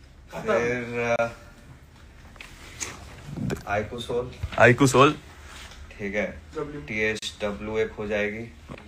आईकुसोल आईकुसोल ठीक है T W हो जाएगी